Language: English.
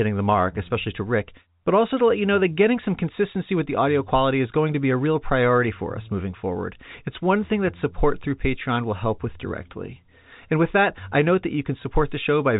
hitting the mark, especially to Rick, but also to let you know that getting some consistency with the audio quality is going to be a real priority for us moving forward. It's one thing that support through Patreon will help with directly. And with that, I note that you can support the show by